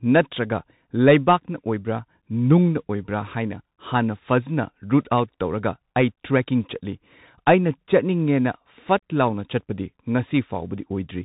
ꯅꯠꯇ꯭ꯔꯒ ꯂꯩꯕꯥꯛꯅ ꯑꯣꯏꯕ꯭ꯔ ꯅꯨꯡꯅ ꯑꯣꯏꯕ꯭ꯔꯥ ꯍꯥꯏꯅ ꯍꯥꯟꯅ ꯐꯖꯅ ꯔꯨꯠ ꯑꯥꯎꯠ ꯇꯧꯔꯒ ꯑꯩ ꯇ꯭ꯔꯦꯀꯤꯡ ꯆꯠꯂꯤ꯫ ꯑꯩꯅ ꯆꯠꯅꯤꯡꯉꯦꯅ ꯐꯠ ꯂꯥꯎꯅ ꯆꯠꯄꯗꯤ ꯉꯁꯤ ꯐꯥꯎꯕꯗꯤ ꯑꯣꯏꯗ꯭ꯔꯤ